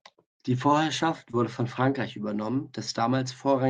Die Vorherrschaft wurde von Frankreich übernommen, das damals voranging